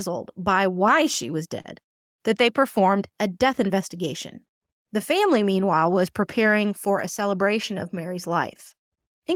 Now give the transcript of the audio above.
puzzled by why she was dead that they performed a death investigation. The family, meanwhile, was preparing for a celebration of Mary's life. And